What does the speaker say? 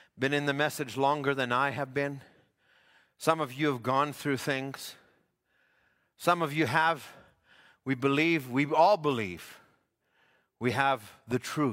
been in the message longer than I have been. Some of you have gone through things. Some of you have, we believe, we all believe, we have the truth.